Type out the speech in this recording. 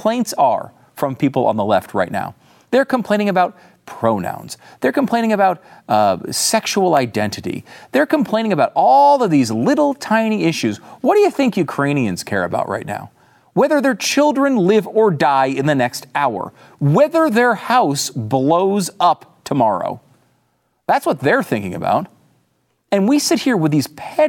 complaints are from people on the left right now. They're complaining about pronouns. They're complaining about uh, sexual identity. They're complaining about all of these little tiny issues. What do you think Ukrainians care about right now? Whether their children live or die in the next hour, whether their house blows up tomorrow. That's what they're thinking about. And we sit here with these petty,